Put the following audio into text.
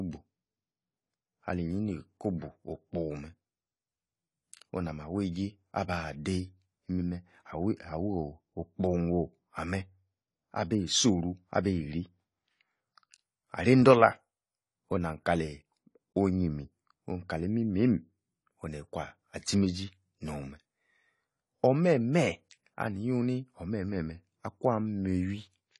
kobo aleni-yi-ni ikobo-okpo meh, onah-mah-weije aba-dei imimeh awo'h okpogo ah-meh, abi-soru abiri, are-ni-dorlah onu-nahn-kaleh onyimi ohn-kali imimeim oneh-kwa-azi-meizi norhn-meh or-meh-meh, aliyu ni or-meh-meh. meh! akuan-miwi,